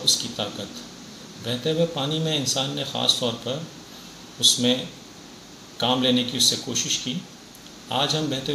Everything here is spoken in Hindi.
उसकी ताकत बहते हुए पानी में इंसान ने ख़ास तौर पर उसमें काम लेने की उससे कोशिश की आज हम बहते